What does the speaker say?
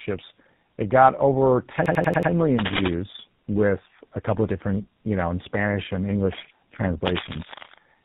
relationships, it got over 10 million views with a couple of different, you know, in Spanish and English translations.